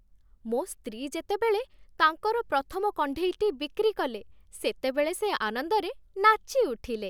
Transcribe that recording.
ମୋ ସ୍ତ୍ରୀ ଯେତେବେଳେ ତାଙ୍କର ପ୍ରଥମ କଣ୍ଢେଇଟି ବିକ୍ରି କଲେ, ସେତେବେଳେ ସେ ଆନନ୍ଦରେ ନାଚି ଉଠିଲେ।